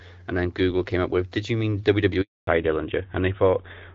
and then Google came up with, "Did you mean WWE Tye Dillinger?" And they thought